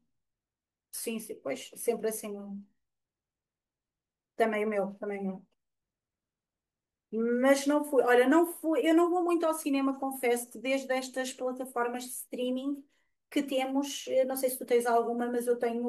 Sim, sim, pois, sempre assim, também o meu, também o meu. Mas não fui, olha, não fui, eu não vou muito ao cinema, confesso-te, desde estas plataformas de streaming que temos, eh, não sei se tu tens alguma, mas eu tenho